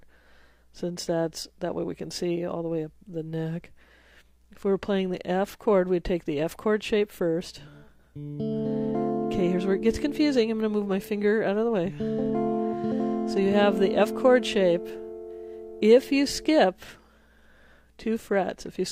since that's that way we can see all the way up the neck. If we were playing the F chord, we'd take the F chord shape first. Okay, here's where it gets confusing. I'm going to move my finger out of the way. So you have the F chord shape. If you skip two frets, if you